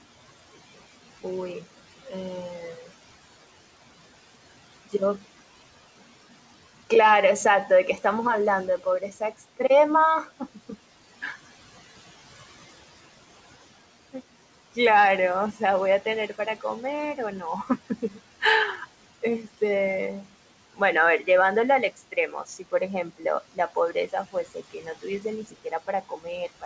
uy, eh, yo Claro, exacto, de que estamos hablando de pobreza extrema. Claro, o sea, ¿voy a tener para comer o no? Este, bueno, a ver, llevándolo al extremo, si por ejemplo la pobreza fuese que no tuviese ni siquiera para comer,